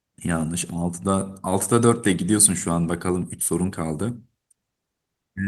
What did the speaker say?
Yanlış. altıda altıda 4'te gidiyorsun şu an. Bakalım 3 sorun kaldı.